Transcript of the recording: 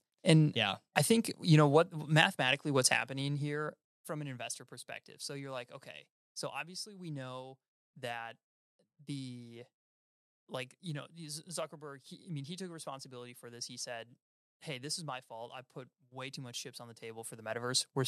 and yeah, I think you know what mathematically what's happening here from an investor perspective. So you're like, okay, so obviously we know that the like you know Zuckerberg. He, I mean, he took responsibility for this. He said hey, this is my fault. I put way too much chips on the table for the metaverse. We're